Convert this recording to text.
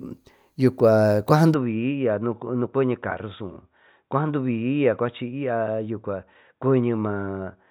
cua saanduvi y yo nuu cuente carro su cua sandu voy y ya cuachy cuene maa